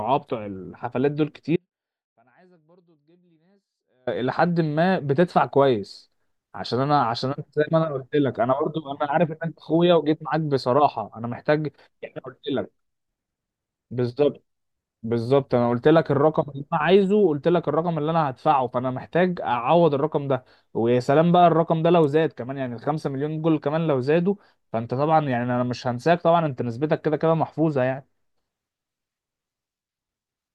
بتوع الحفلات دول كتير آه، الى حد ما بتدفع كويس عشان انا عشان انا زي ما انا قلت لك انا برضو انا عارف ان انت اخويا وجيت معاك بصراحة انا محتاج يعني أنا قلت لك بالظبط بالظبط انا قلت لك الرقم اللي انا عايزه قلت لك الرقم اللي انا هدفعه فانا محتاج اعوض الرقم ده ويا سلام بقى الرقم ده لو زاد كمان يعني الخمسة مليون دول كمان لو زادوا فانت طبعا يعني انا مش هنساك طبعا انت نسبتك كده كده محفوظة يعني